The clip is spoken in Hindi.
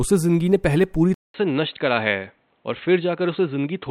उसे ज़िंदगी ने पहले पूरी तरह से नष्ट करा है और फिर जाकर उसे ज़िंदगी थोड़ी